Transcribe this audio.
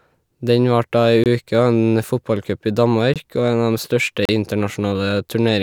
Den varte da ei uke og er en fotballcup i Danmark, og en av dem største internasjonale